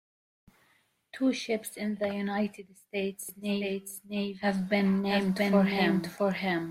Two ships in the United States Navy have been named for him.